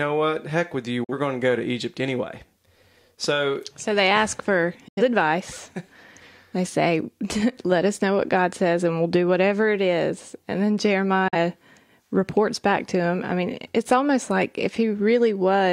know what? Heck with you. We're going to go to Egypt anyway. So, so they ask for advice. they say, let us know what God says and we'll do whatever it is. And then Jeremiah reports back to him. I mean, it's almost like if he really was